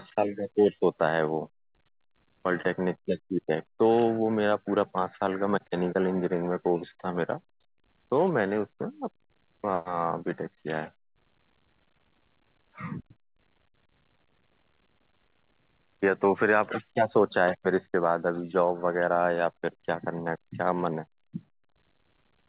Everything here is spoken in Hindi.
साल का कोर्स होता है वो पॉलिटेक्निक प्लस बीटेक तो वो मेरा पूरा पाँच साल का मैकेनिकल इंजीनियरिंग में कोर्स था मेरा तो मैंने उसमें हाँ बीटेक किया है ये तो फिर आपने क्या सोचा है फिर इसके बाद अभी जॉब वगैरह या फिर क्या करना है क्या मन है